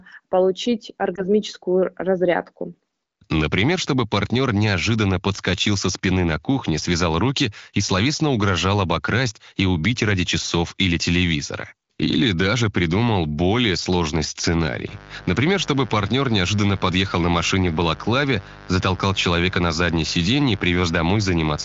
получить оргазмическую разрядку. Например, чтобы партнер неожиданно подскочил со спины на кухне, связал руки и словесно угрожал обокрасть и убить ради часов или телевизора. Или даже придумал более сложный сценарий. Например, чтобы партнер неожиданно подъехал на машине в балаклаве, затолкал человека на заднее сиденье и привез домой заниматься